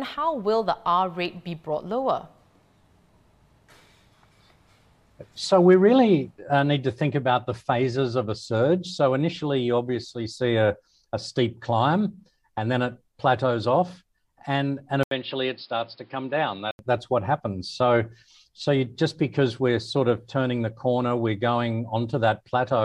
how will the R rate be brought lower? So we really uh, need to think about the phases of a surge. So initially, you obviously see a, a steep climb and then it plateaus off and and eventually it starts to come down. That, that's what happens. So so you, just because we're sort of turning the corner, we're going onto that plateau